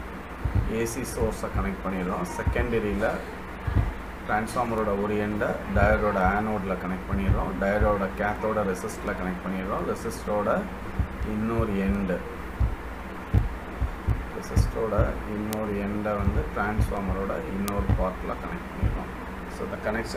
AC சோர்ஸை connect பண்ணிடுறோம் செகண்டரியில் டிரான்ஸ்ஃபார்மரோட ஓரியண்டை டயரோட ஆனோடில் connect பண்ணிடுறோம் டயரோட கேத்தோட ரெசிஸ்டில் கனெக்ட் பண்ணிடுறோம் ரெசிஸ்டோட இன்னொரு எண்டு ரெசிஸ்டோட இன்னொரு எண்டை வந்து டிரான்ஸ்ஃபார்மரோட இன்னொரு பார்ட்டில் கனெக்ட் பண்ணிடுறோம் ஸோ த கனெக்ஷன்ஸ்